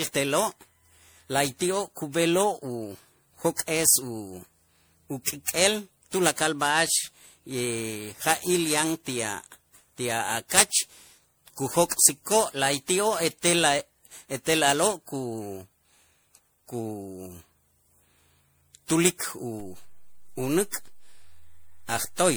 te'lo' la'a'yti'oo' kub'eloo' ujok'es u- uk'ik'el tulakal b'a'ax ja'il yan ti a' ti a' akach kujok'sikoo' la'ayti'oo' etel la etel a'lo' ku- kutulik u- unäk ajtoy.